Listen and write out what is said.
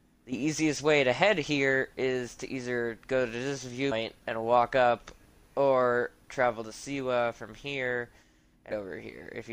the easiest way to head here is to either go to this viewpoint and walk up or travel to Siwa from here and over here if